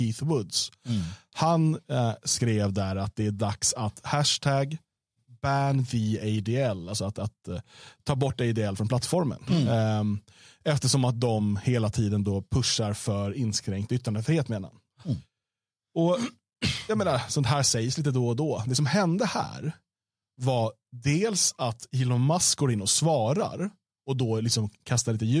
Keith Woods. Mm. Han eh, skrev där att det är dags att hashtag ban the ADL, alltså att, att eh, ta bort ADL från plattformen. Mm. Eh, eftersom att de hela tiden då pushar för inskränkt yttrandefrihet menar han. Mm. Och jag menar, sånt här sägs lite då och då. Det som hände här var dels att Elon Musk går in och svarar och då liksom kastar lite ljus